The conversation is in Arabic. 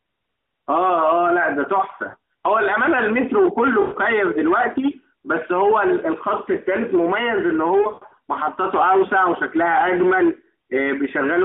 اه اه لا ده تحفة هو الأمانة المترو كله مكيف دلوقتي بس هو ال- الخط التالت مميز ان هو محطاته أوسع وشكلها أجمل آه، بيشغلوا